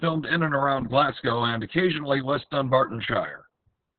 filmed in and around Glasgow and occasionally West Dunbartonshire.